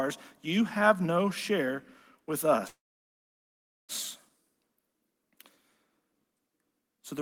You have no share with us. So the